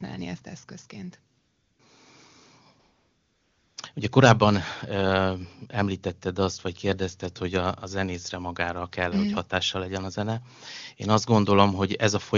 használni ezt eszközként? Ugye korábban ö, említetted azt, vagy kérdezted, hogy a, a zenészre magára kell, mm. hogy hatással legyen a zene. Én azt gondolom, hogy ez a